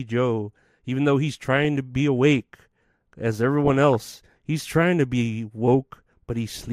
Joe, even though he's trying to be awake as everyone else. He's trying to be woke, but he's